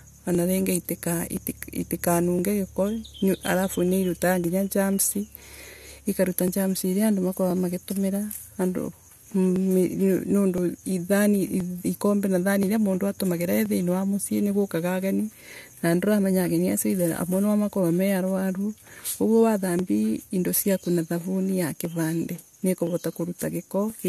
anaringi itikanuge giko. Alafu niirutaga nginya germs, ikaruta germs iria andu makoragwa magitemira nundu ikomba nathani iria mundu akoragwa agitumira thiini wa mucii nigukaga ageni nanduramenya ageni acio either amwe naamakorwe me arwaru, koguo wathambi indo ciaku na thamuni ya kivandii rii kuvota ii